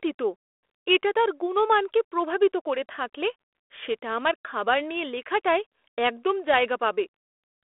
এটা তার গুণমানকে প্রভাবিত করে থাকলে সেটা আমার খাবার নিয়ে লেখাটায় একদম জায়গা পাবে।